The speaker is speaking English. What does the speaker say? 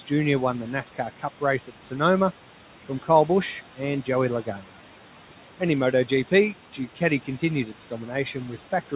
Jr. won the NASCAR Cup race at Sonoma from Kyle Busch and Joey Logano. And in MotoGP, Ducati continued its domination with factory